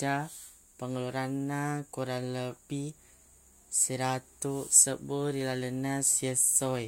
pengeluaranna kurang lebbi seratuq sebbu ri lalenna siesso e.